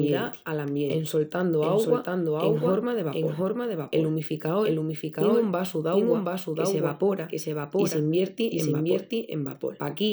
umidá al ambienti en soltandu augua en horma de vapol. El umificaol tien un vasu d'augua que se vapora i s'envierti en vapol.